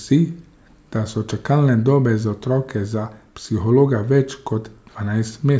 si, da so čakalne dobe za otroke za psihologa več kot dvanajst